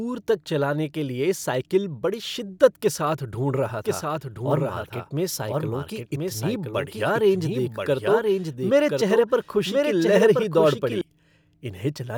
दूर तक चलाने के लिए साइकिल बड़ी शिद्दत के साथ ढूंढ रहा था और मार्केट में साइकिलों की इतनी बढ़िया रेंज देखकर तो मेरे चेहरे पर खुशी की लहर ही दौड़ पड़ी, इन्हें चलाने